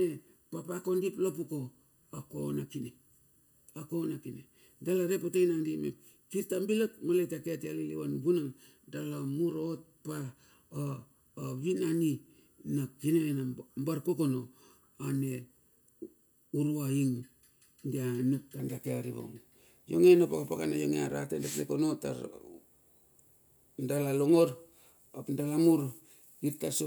papa kondi lapuko, akona kine dalare pote nandi mep kirta bilak malet ke atia lilivan vunang dala mur ot pa a vinani na kine nina barkokono ane urua ing dia nuk tar dia ke arivung. Ionge na pakapakana ionge arate dekdek ono tar dala longor ap dala mur. kirta sot